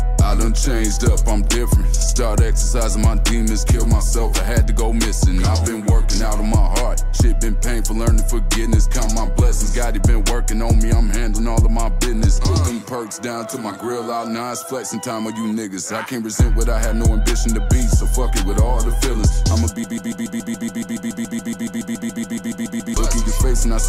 I done changed up, I'm different. Start exercising my demons, kill myself. I had to go missing. I've been working out of my heart. Shit been painful, learning forgiveness. Count my blessings. God, he been working on me. I'm handling all of my business. Put them perks down to my grill out. Now it's flexing time on you niggas. I can't resent what I had no ambition to be, so fuck it with all be Look at your face and I